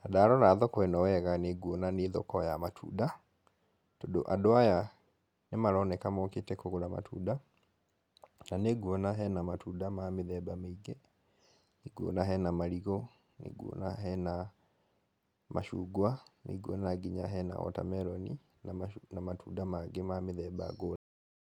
Na ndarora thoko ĩno wega nĩ nguona nĩ thoko ya matunda, tondũ andũ aya nĩmaroneka mokĩte kũgũra matunda. Na nĩ nguona hena matunda ma mĩthemba mĩingĩ, nĩnguona hena marigũ, nĩnguona hena macungwa, nĩnguona nginya hena wota meroni na matunda mangĩ ma mĩthemba ngũrani.